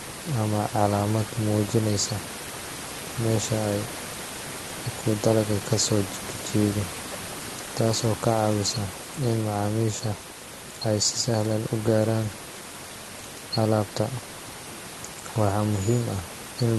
ama calaamad muujineysa meesha uu dalagga ka soo jeedo, taasoo ka caawinaysa in macaamiisha ay si sahlan u garan karaan alaabta. Waxaa muhiim ah in